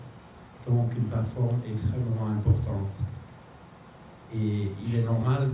donc une plateforme extrêmement importante. Et il est normal